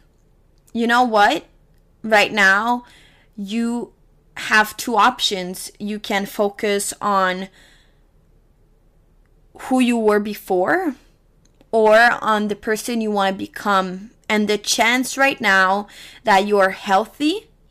You know what? Right now, you have two options. You can focus on who you were before or on the person you want to become. And the chance right now that you are healthy,